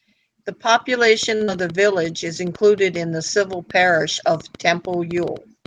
The population of the village is included in the civil parish of Temple Ewell.